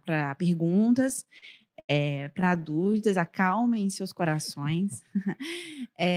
perguntas, é, para dúvidas. Acalmem seus corações.